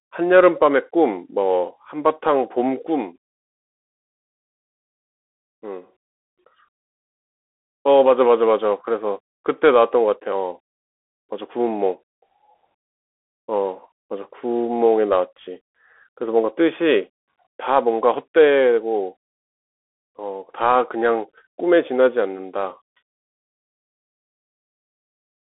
한여름밤의 꿈, 뭐 한바탕 봄 꿈. 응. 어 맞아 맞아 맞아. 그래서 그때 나왔던 것 같아. 어 맞아 구운몽. 어 맞아 구운몽에 나왔지. 그래서 뭔가 뜻이 다 뭔가 헛되고 어 다 그냥 꿈에 지나지 않는다.